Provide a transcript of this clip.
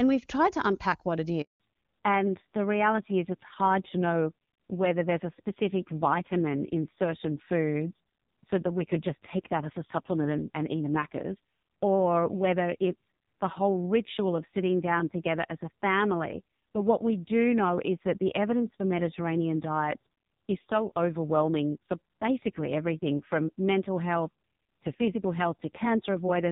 And we've tried to unpack what it is. And the reality is, it's hard to know whether there's a specific vitamin in certain foods so that we could just take that as a supplement and, and eat a macca's, or whether it's the whole ritual of sitting down together as a family. But what we do know is that the evidence for Mediterranean diets is so overwhelming for basically everything from mental health to physical health to cancer avoidance